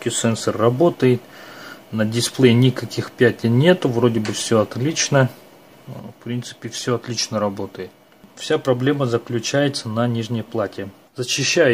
сенсор работает. На дисплее никаких пятен нету, вроде бы все отлично. В принципе, все отлично работает. Вся проблема заключается на нижней плате. Зачищаю